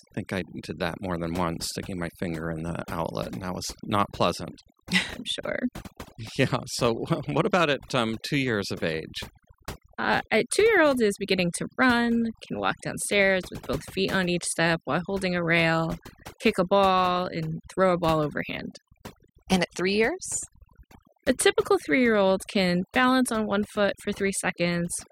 think I did that more than once, sticking my finger in the outlet, and that was not pleasant. I'm sure. Yeah. So, what about at um, two years of age? Uh, a two-year-old is beginning to run, can walk downstairs with both feet on each step while holding a rail, kick a ball, and throw a ball overhand. And at three years? A typical three year old can balance on one foot for three seconds,